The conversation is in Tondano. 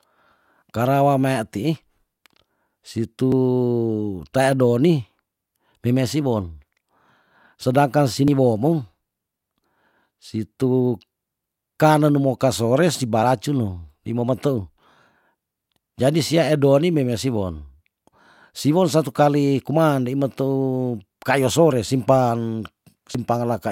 Karna wa mea tii si tu tea doni pe me siwon sedangkan sini woomung si tuk kanen moka sore si baracun no imemen teu jadi sia edoni meme siwon siwon satu kali kumaan ndei meteu kayo sore simpaan simpangla kayo